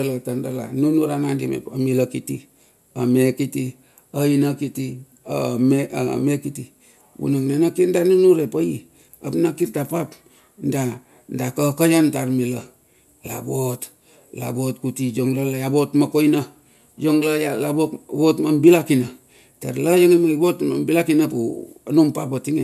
dala taur dala nunuran nandi mep a mila kiti, ame kiti, aina kiti; ame kiti. Vunang na kir da nunure pai apna kir ta pap. da kakaian tar mela lavot. lavot kuti iong lala lavot ma koina, iong lala lavot ma bilak ina, lar la ionge lavot ma bilak ina ap num pap